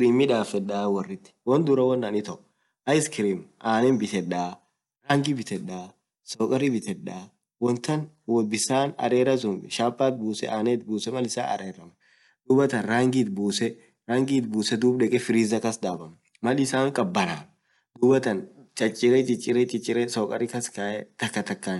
midafeeda worrit, wonduraa woanan itoo, annen bitteda, tankii bitadaa, sukarii bitedaa, rangii bittedawontaan bissan areraa suun chapat busse, woal kass daraa, duub rangii itbusee deke frizer kaas dabaa.maal issan kabaanan chichiree sokari kass kae takatak'aan